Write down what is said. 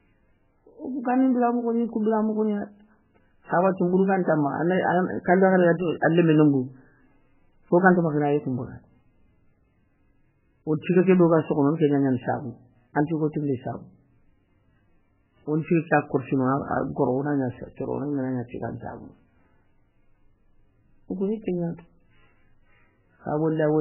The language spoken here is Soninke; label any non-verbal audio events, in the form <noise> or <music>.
Okou gani mbira mokhoni gni kou biramokhoniya dé, kha wathia mbourou ganta makha, ane <hesitation> kalou yakharé adou a lémé na mbou fo ganta makha ina a yokou mbagandi. Od thiga kébé oga sokhono, one kéngna gnana sabouné, ante yigo tirindini sabouné, one thiga kéya korssini ona agoro ona gna sa thioro oyimé ni na gna thigan nthiabouné. Okou gni kégna tou, kha walay